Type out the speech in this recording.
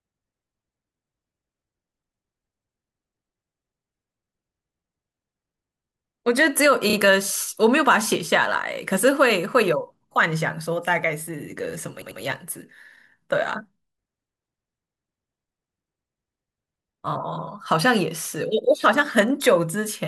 我觉得只有一个我没有把它写下来，可是会会有幻想说大概是一个什么样子。对啊。哦，好像也是，我我好像很久之前，